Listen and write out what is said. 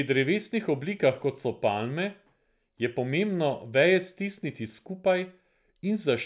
drevesnih oblikah, kot so palme, je pomembno veje stisniti skupaj in